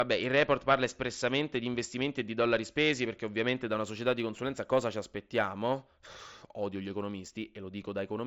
vabbè, il report parla espressamente di investimenti e di dollari spesi, perché ovviamente da una società di consulenza cosa ci aspettiamo? sappiamo, odio gli economisti e lo dico da